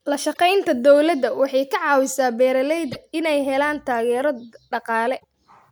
La shaqaynta dawladda waxay ka caawisaa beeralayda inay helaan taageero dhaqaale.